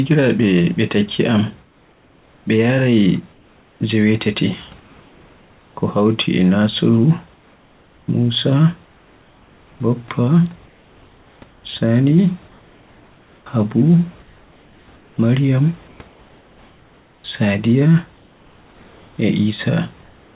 higiraaɓe be takki am ɓe yaarai jewetati ko hawti e Nasiru, Musa, Sani, Habu, Maryam, Safiya, Isah.